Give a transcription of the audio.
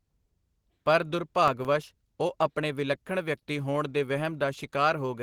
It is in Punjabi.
ਪਰ ਦੁਰਭਾਗਵੱਸ਼ ਉਹ ਆਪਣੇ ਵਿਲੱਖਣ ਵਿਅਕਤੀ ਹੋਣ ਦੇ ਵਹਿਮ ਦਾ ਸ਼ਿਕਾਰ ਹੋ